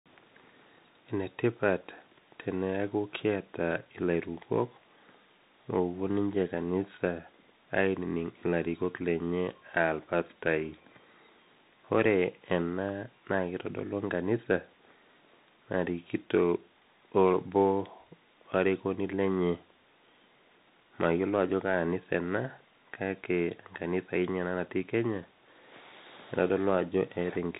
enetipat teneaku kiata ilairukok opuo ninche kanisa ainining ilarikok lenye aa ilpastai ore ena naa kitodolu enkanisa narikito obo arikoni lenye mayiolo ajo kaa anisa ena kake kanisa akeninye ena natii kenya naitodolu ajo eeta